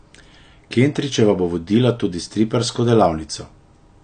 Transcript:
Kentrićeva bo vodila tudi striparsko delavnico.